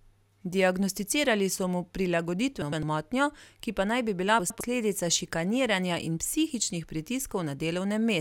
Diagnosticirali so mu prilagoditveno motnjo, ki pa naj bi bila posledica šikaniranja in psihičnih pritiskov na delovnem